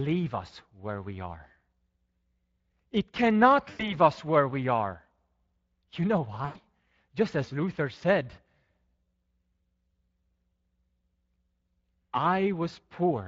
leave us where we are. It cannot us where we are. You know why? just as Luther said, I was poor,